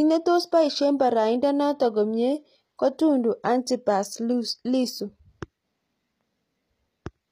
netos baisye baraindo noto komyee ko Tundu Antipas Lissu